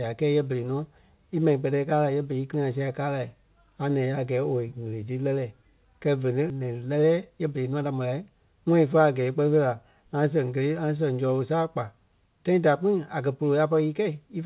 sia kɛɛ yɛ berei nɔ í mɛni kpɛtɛ kaa la yɛ berei í kili-ŋa sia kaa lai. A nɛ̃ɛ a gɛɛ owei ɣele ti lɛ́lɛ kɛ fe nɔ nɛ lɛ́lɛ yɛ berei nûa da mò la ŋ́ɔi fe a gɛɛ kpɛni la ŋa sɛŋ kelee ŋa sɛŋ zɔlɔ ɓo saa kpa tãi ta kpîŋ a kɛ̀ púlu a pɔri í kɛ̂i ífa